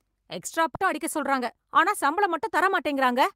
Extra மட்டும் அடிக்க சொல்றாங்க ஆனா சம்பளம் மட்டும் தர மாட்டேங்குறாங்க.